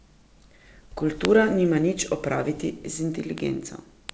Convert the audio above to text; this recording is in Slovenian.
Kultura nima nič opraviti z inteligenco.